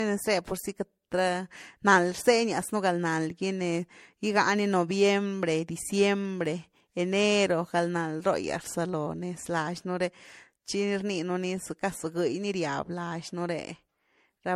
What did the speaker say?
nez rhe, purzy queity rha, nald rzenias nú gal nald gy ne, gigá ni noviembre, diciembre, enero, gal nald róh’gyas rzalo nez lax nú re, tchi ni rninu ni casi za gëi ni riab lax nú re, ra